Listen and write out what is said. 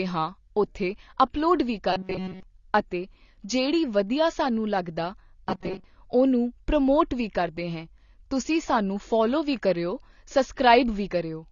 ਹਾਂ ਉੱਥੇ ਅੱਪਲੋਡ ਵੀ ਕਰਦੇ ਹੈ ਅਤੇ ਜਿਹੜੀ ਵਧੀਆ ਸਾਨੂੰ ਲੱਗਦਾ ਅਤੇ ਉਹਨੂੰ ਪ੍ਰਮੋਟ ਵੀ ਕਰਦੇ ਹੈ ਤੁਸੀਂ ਸਾਨੂੰ ਫੋਲੋ ਵੀ ਕਰਿਓ ਸਬਸਕ੍ਰਾਇਬ ਵੀ ਕਰਿਓ